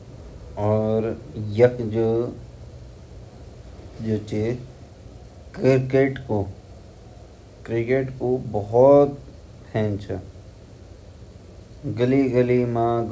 लोग क्रिकेट देखन भोत क्रिकेट देखन ,हमा